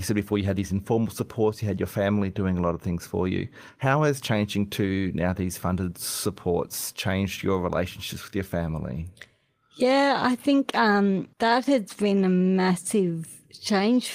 said before, you had these informal supports, you had your family doing a lot of things for you. How has changing to now these funded supports changed your relationships with your family? Yeah, I think um, that has been a massive change